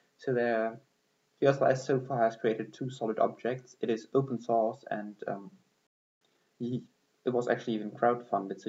So there, GeoSlice so far has created two solid objects. It is open source and um, it was actually even crowdfunded, so